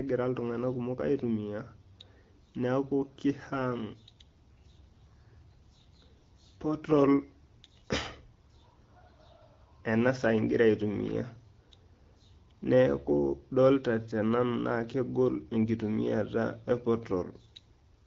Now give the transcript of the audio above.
negira iltung'anak kumok aitumia. Neeku ki hang portal enasaa egira aitumia. Neeku dolta tenanu na kegol enkitumiata e portal.